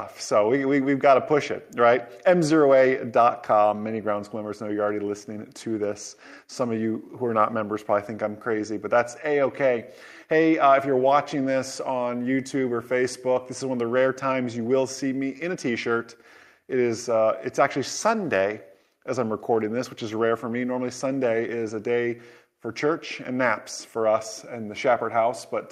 stuff, so we, we, have got to push it, right? MzeroA.com, many ground school members know you're already listening to this. Some of you who are not members probably think I'm crazy, but that's A-OK. -okay. Hey, uh, if you're watching this on YouTube or Facebook, this is one of the rare times you will see me in a t-shirt. It is, uh, it's actually Sunday as I'm recording this, which is rare for me. Normally Sunday is a day for church and naps for us and the Schappert House. But